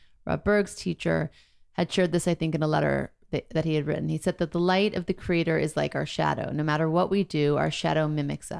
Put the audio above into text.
Rav Berg's teacher, had shared this, I think, in a letter that, that he had written. He said that the light of the creator is like our shadow. No matter what we do, our shadow mimics